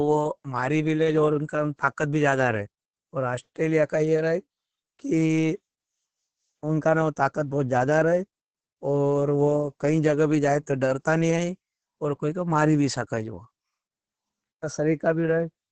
वो मारी बिलेज और उनका ताकत भी ज़्यादा रहे। और अस्टेलिया का ये रहे की उनका न वो ताकत बहुत ज़्यादा रहे और वो कहीं जगग भी जाये तो डरता नहीं है। और कोई को मारी भी सकेज वो सरीका भी रहे